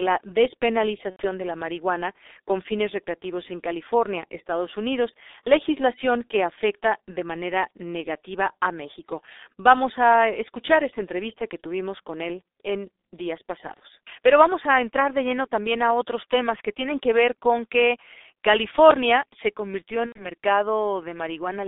la despenalización de la marihuana con fines recreativos en California, Estados Unidos, legislación que afecta de manera negativa a México. Vamos a escuchar esta entrevista que tuvimos con él en días pasados. Pero vamos a entrar de lleno también a otros temas que tienen que ver con que California se convirtió en mercado de marihuana